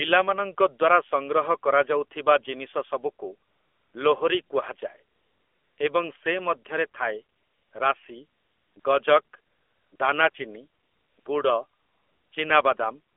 ପିଲାମାନଙ୍କ ଦ୍ୱାରା ସଂଗ୍ରହ କରାଯାଉଥିବା ଜିନିଷସବୁକୁ ଲୋହ୍‌ରି କୁହାଯାଏ, ଏବଂ ସେ ମଧ୍ୟରେ ଥାଏ ରାଶି, ଗଜକ୍, ଦାନାଚିନି, ଗୁଡ଼, ଚିନାବାଦାମ୍